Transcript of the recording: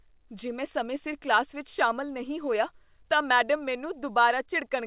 ਜੇ ਮੈਂ ਸਮੇਂ ਸਿਰ ਕਲਾਸ ਵਿੱਚ ਸ਼ਾਮਲ ਨਹੀਂ ਹੋਇਆ, ਤਾਂ ਮੈਡਮ ਮੈਨੂੰ ਦੁਬਾਰਾ ਝਿੜਕਣਗੇ